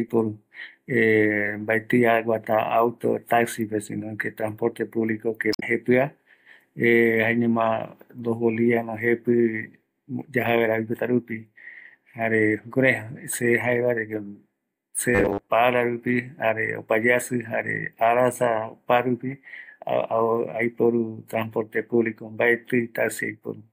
aiporu, mbaetii aguata autope, taxipe, sino que transporte publikope jepia jaeñoma dos boliviano jepi yaja vaera oipota rupi, jare jukurai se jaeva de que, se opa ara rupi, jare opa yasi, arasa oparupi a aiporu transporte publico, mbaetio taxi aiporu